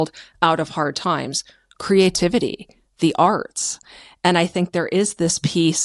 out of hard times creativity, the arts. And I think there is this piece